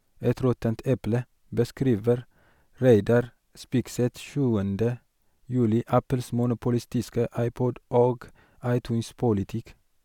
«Et råttent eple» beskriver Reidar Spigseth 7. juli Apples monopolistiske iPod- og iTunes-politikk.